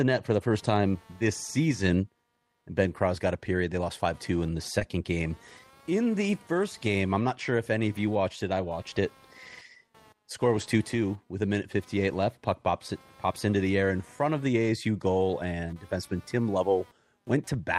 net for the first time this season, and Ben Kraws got a period. They lost five two in the second game. In the first game, I'm not sure if any of you watched it. I watched it. Score was 2 2 with a minute 58 left. Puck pops, pops into the air in front of the ASU goal, and defenseman Tim Lovell went to bat